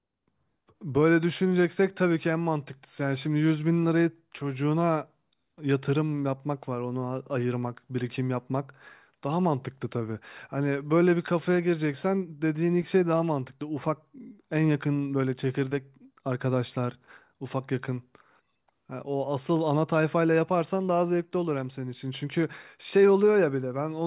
Böyle düşüneceksek tabii ki en mantıklısı. Yani şimdi yüz bin lirayı çocuğuna yatırım yapmak var, onu a- ayırmak, birikim yapmak daha mantıklı tabii. Hani böyle bir kafaya gireceksen dediğin ilk şey daha mantıklı. Ufak, en yakın böyle çekirdek arkadaşlar, ufak yakın. Ha, o asıl ana tayfayla yaparsan daha zevkli olur hem senin için. Çünkü şey oluyor ya bir de ben